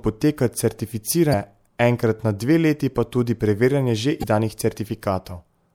poteka certificiranje, enkrat na dve leti pa tudi preverjanje že izdanih certifikatov.